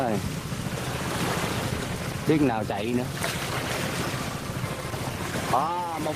biết nào chạy nữa à một